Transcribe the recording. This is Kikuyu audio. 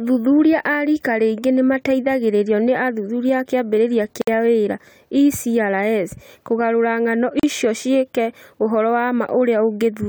Athuthuria a riika rĩngĩ nĩ mateithagĩrĩrio nĩ athuthuria a kĩambĩrĩria kĩa wĩra (ECRs) kũgarũra ng'ano icio ciĩke ũhoro wa ma ũrĩa